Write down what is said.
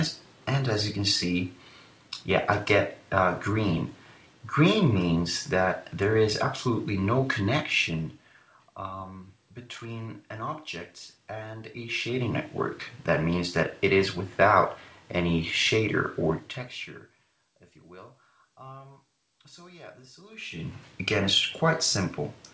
As And as you can see, yeah, I get uh, green. Green means that there is absolutely no connection um, between an object and a shading network. That means that it is without any shader or texture, if you will. Um, so yeah, the solution, again, is quite simple.